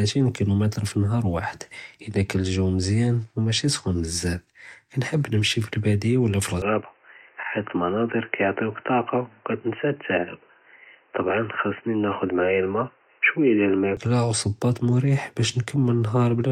לְתְּלָאתִין קִילומִיטְר פִּי נְהָאר וָחַד, אִזָּא קָאן אֶל-גּוּ מְזְיָאן וּמַאְשִי סְחוּן בְּזַאף, קַנְחַבּ נִمְשִי פַלְבַּדִיָה לוּ פַלְעַ'אבָה חִית אֶל-מַנַاظֶר קַיַעְטִיוּכ טַאקַה וְקַתְנְסַא אֶת-תַעַב, טְבַעָא חַסְסִי נְחַדּ מְעַיַא אל-מַא וְשְׁוַיָה דְלְמַאקְלָה וּצְבַּاط מְרִיח בַּשּׁ נְכַמֵּל אֶל-נְהָאר בְּלַא